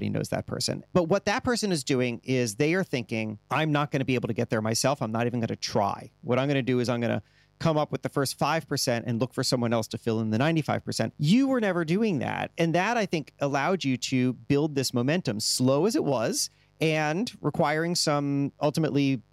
knows that person. But what that person is doing is they are thinking, I'm not going to be able to get there myself. I'm not even going to try. What I'm going to do is I'm going to come up with the first 5% and look for someone else to fill in the 95%. You were never doing that. And that, I think, allowed you to build this momentum, slow as it was, and requiring some ultimately